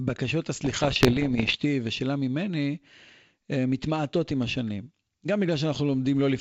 שבקשות הסליחה שלי מאשתי ושלה ממני, אה, מתמעטות עם השנים. גם בגלל שאנחנו לומדים לא